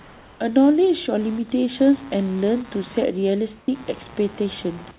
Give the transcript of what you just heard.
acknowledge your limitations and learn to set realistic expectations